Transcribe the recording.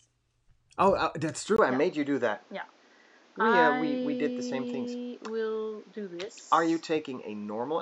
Oh, uh, that's true. I Yeah. made you do that. Yeah. We, uh, we, we did the same things. We will do this. Are you taking a normal